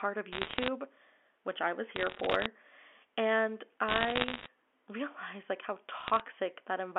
part of YouTube, which I was here for, and I realized like how toxic that